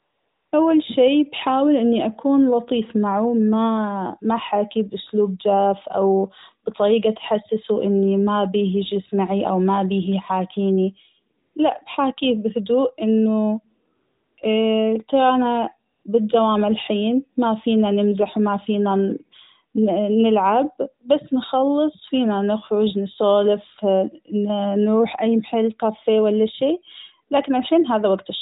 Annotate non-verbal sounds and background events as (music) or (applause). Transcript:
أول شي بحاول إني أكون لطيف معه ، ما احاكيه بأسلوب جاف أو بطريقة تحسسه إني ما أبيه يجلس معي أو ما أبيه يحاكيني ،لأ بحاكيه بهدوء انه (hesitation) تأنا بالدوام الحين ما فينا نمزح وما فينا نلعب ،بس نخلص فينا نخرج نسولف نروح أي محل كافيه ولا شي ،لكن الحين هذا وقت